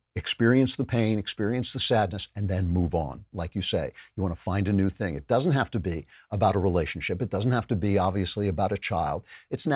experience the pain, experience the sadness, and then move on. Like you say, you want to find a new thing. It doesn't have to be about a relationship. It doesn't have to be, obviously, about a child. It's